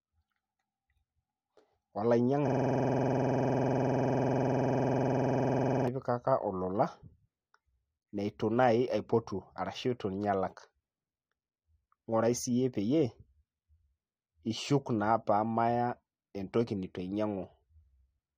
Olainyang'ani kitipikaka olola leitu nai aipotu arashu itu nye alak. Ng'urai siyie peyie, ishuk naa pamaya entoki neitu ainyang'u.